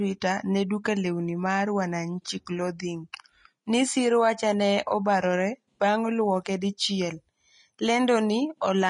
twita ne duka lewni mar wanachi clothing ni siruacha ne obarore bang' luoke dichiel lendoni